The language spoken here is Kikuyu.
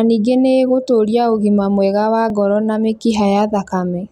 ningĩ nĩ ĩgũtũũria ũgima mwega wa ngoro na mĩkiha ya thakame.